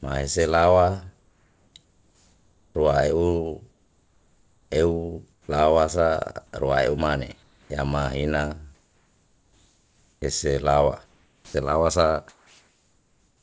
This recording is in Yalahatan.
ma hese lawa wa'a eu eu lawa sa ruae umane yama ina hese lawa hese lawa sa